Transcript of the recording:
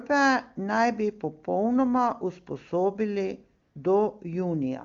naj bi popolnoma usposobili do junija.